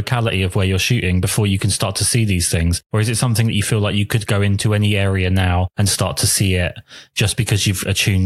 locality of where you're shooting before you can start to see these things or is it something that you feel like you could go into any area now and start to see it just because you've attuned